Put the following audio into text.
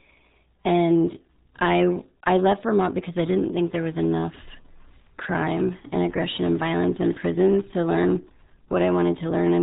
And I I left Vermont because I didn't think there was enough crime and aggression and violence in prisons to learn what I wanted to learn. And